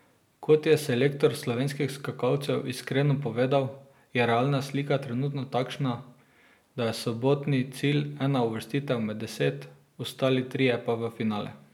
Kot je selektor slovenskih skakalcev iskreno povedal, je realna slika trenutno takšna, da je sobotni cilj ena uvrstitev med deset, ostali trije pa v finale.